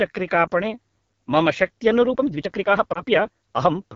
द्विचक्रिकापणे मम शक्त्यनुरूपं द्विचक्रिकाः प्राप्य अहं